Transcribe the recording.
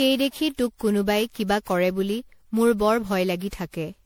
সেইদেখি তোক কোনোবাই কিবা কৰে বুলি মোৰ বৰ ভয় লাগি থাকে